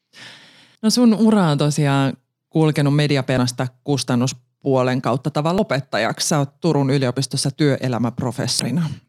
No sun ura on tosiaan kulkenut mediapersoonasta kustannuspuolen kautta tavallaan opettajaksi. Sä oot Turun yliopistossa työelämäprofessorina.